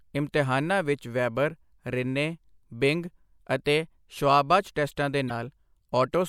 ਇਮਤਿਹਾਨਾਂ ਵਿੱਚ Weber, Rinne, Bing ਅਤੇ ਸ਼ਵਾਬਾਚ ਟੈਸਟਾਂ ਦੇ ਨਾਲ